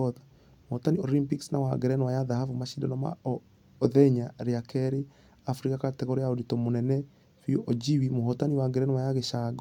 okoth. Mũglhotani olympics na wa ngerenwa ya dhahabu mashidano ma othenya rĩa kerĩ africa kategore ya ũritŭ mũnene biũ ajowi , mũhotani wa ngerenwa ya gĩcango